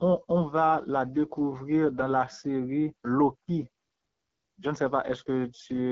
on, on va la découvrir dans la série Loki. Je ne sais pas, est-ce que tu,